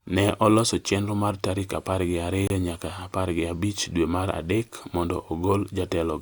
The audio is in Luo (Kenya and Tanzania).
ne oloso chenro mar tarik apar gi ariyo nyaka apar gi abich dwe mar adek mondo ogol jatelogi.